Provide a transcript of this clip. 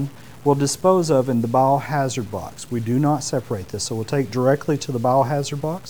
we'll dispose of in the biohazard box. We do not separate this, so we'll take directly to the biohazard box